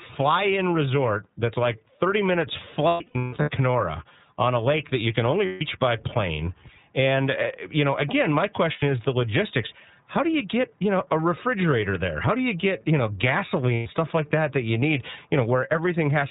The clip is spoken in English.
fly-in resort that's like 30 minutes flight north of Kenora on a lake that you can only reach by plane. And, uh, you know, again, my question is the logistics. How do you get, you know, a refrigerator there? How do you get, you know, gasoline, stuff like that that you need, you know, where everything has